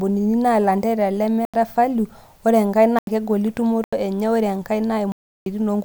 sababuni naa ilanterera lemeeta falio ore nkae naa kegoli tumoto enye ore enkae naa moyiaritin o